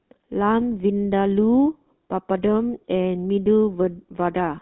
Lamb Vindaloo Papadum and Medu Vada